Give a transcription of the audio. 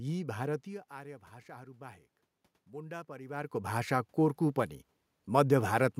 यी भारतीय आर्य भाषाहरू बाहेक, मुन्डा परिवारको भाषा कोर्कु पनि मध्य भारतमा